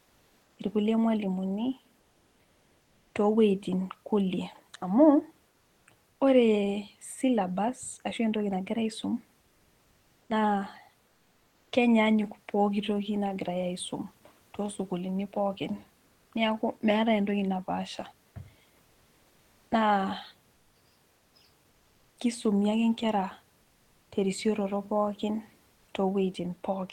irkulie mualimuni towuejitin kulie amu ore syllabus ashu entoki nagirae aisum naa kenyanyuk pokitoki nagirae aisum tosukulini pookin niaku meetae entoki napasha naa kisumi ake inkera terisioroto pookin towuejitin pookin.